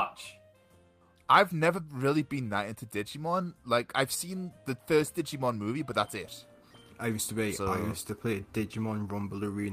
much. I've never really been that into Digimon. Like, I've seen the first Digimon movie, but that's it. I used to be. So... I used to play Digimon Rumble Arena